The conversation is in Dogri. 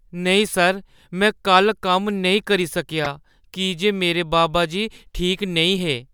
नेईं सर, में कल्ल कम्म नेईं करी सकेआ की जे मेरे बाबा जी ठीक नेईं हे।